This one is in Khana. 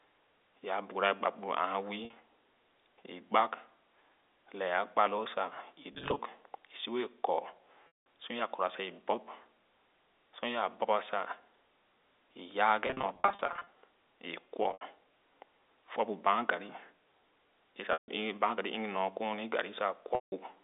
yaa bogara akpakpuru āā wii i gbag lɛɛ a kpaloo sa i lōg i si wɛɛ kɔɔ sor yaa kɔɔra sa i bɔp sor yaa bɔp ba sa i yaa ghe nyor kpasa i kwɔ kwɔ bu banh ganri a sa banh gani ɛghe nyo kuuno garri sa kwɔ bu